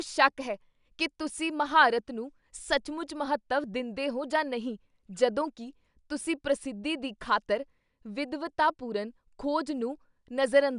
ਸ਼ੱਕ ਹੈ ਕੀ ਤੁਸੀਂ ਮਹਾਰਤ ਨੂੰ ਸੱਚਮੁੱਚ ਮਹੱਤਵ ਦਿੰਦੇਹੋ ਜਾਂ ਨਹੀਂ ਜਦੋਂ ਕੀ ਤੁਸੀਂ ਪ੍ਰਸਿੱਧੀ ਦੀ ਖ਼ਾਤਰ ਵਿਦਵਤਾਪੂਰਨ ਖੋਜ ਨੂੰ ਨਜ਼ਰਅੰਦਾਜ਼